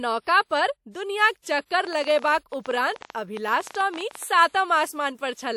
नौका पर दुनियाक चक्कर लगयबाक उपरान्त अभिलाष टॉमी सातम आसमान पर छलाह।